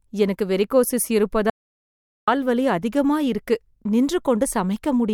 எனக்கு வெறிகொசிஸ் இருப்பதால் கால் வலி அதிகமா இருக்கு நின்றுகொண்டு சமைக்க